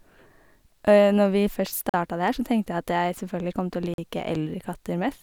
Når vi først starta det her så tenkte jeg at jeg selvfølgelig kom til å like eldre katter mest.